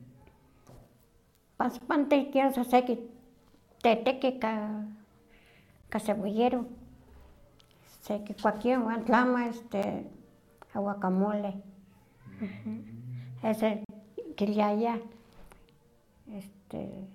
mas panti tias sekiteteki ka ka cebollero, sekikua kion wan tlamo este awakamole, ese kiliayah este